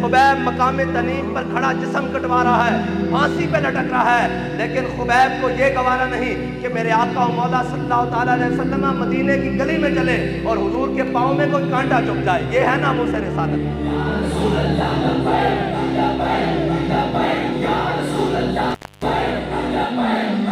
Khubaib मकाम तनीम पर खड़ा जिसम कटवा रहा है फांसी पे लटक रहा है लेकिन खुबैब को ये गवारा नहीं कि मेरे आका मौला सल्लल्लाहु अलैहि वसल्लम मदीने की गली में चले और हुजूर के पाँव में कोई कांटा चुप जाए ये है ना मुझसे रिसालत